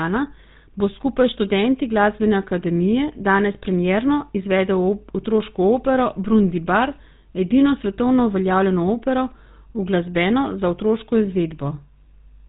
bo skupaj s študenti glasbene akademije danes premierno izvedel otroško opero Brundibar, edino svetovno uveljavljeno opero, uglasbeno za otroško izvedbo.